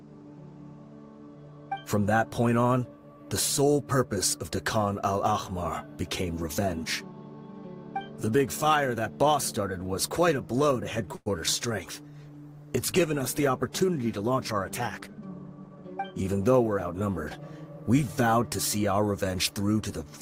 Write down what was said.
From that point on, the sole purpose of Dakan al-Ahmar became revenge. The big fire that boss started was quite a blow to headquarters strength. It's given us the opportunity to launch our attack. Even though we're outnumbered, we vowed to see our revenge through to the